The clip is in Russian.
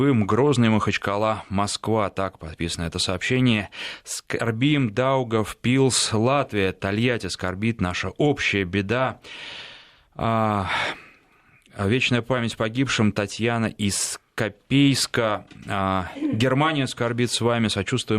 Грозный Махачкала, Москва. Так подписано это сообщение. Скорбим, Даугов, Пилс, Латвия, Тольятти скорбит. Наша общая беда. А... Вечная память погибшим Татьяна из Копейска. А, Германия скорбит с вами, сочувствуем